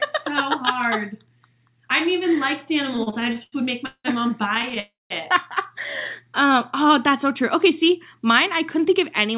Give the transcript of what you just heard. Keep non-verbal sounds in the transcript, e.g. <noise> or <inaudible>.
so <laughs> hard I didn't even like Danimals. I just would make my mom buy it. <laughs> um, oh, that's so true. Okay, see, mine, I couldn't think of anyone